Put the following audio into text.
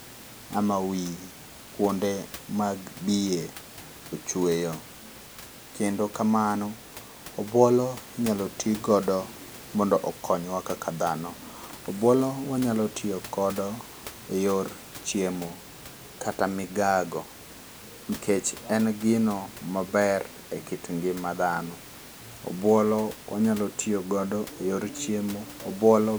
ama wi kuonde mag biye ochweyo. Kendo kamano, obuolo inyalo ti godo mondo okonywa kaka dhano. Obuolo wanyalo tiyo godo eyor chiemo kata migago nikech en gino maber ekit ngima dhano. Obuolo wanyalo tiyo godo eyor chiemo, obuolo